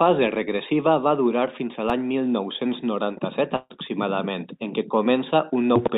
fase regressiva va durar fins a l'any mil nou-cents noranta-set aproximadament, en què comença un nou